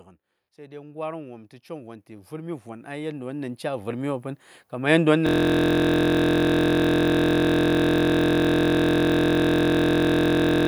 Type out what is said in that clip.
gi:gənm sai dai gwa:r ngən wom yan tu chongvon tə vərmi von a yandiyo dang ca vərmi wopən kaman yandayodang